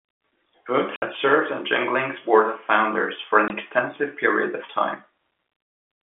Wood had served on Ginling's Board of Founders for an extensive period of time.